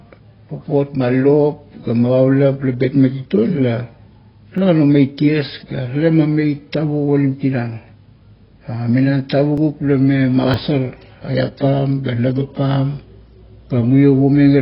papot ma lop, ga magaulup la betmeng tituot la, talegan omeit ties, ga tale mameit tavukup onim tinan minan tavukup la me magasar eap pam ga nagap pam ga muio puomeng